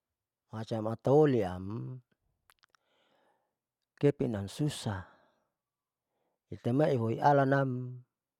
macam ataoliam kepinam susah itamai ihoialanam